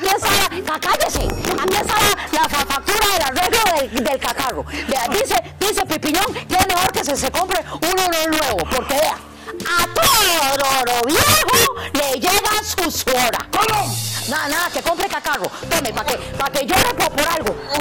aquí está, la... cállese, aquí está la, la factura del arreglo del, del, cacarro. Vea, dice, dice Pipiñón que es mejor que se, se compre uno, uno nuevo, porque vea, a todo oro viejo le llega su hora. ¿Cómo? Nada, nada, que compre cacarro. Tome, para oh. oh. que, que llore por, algo.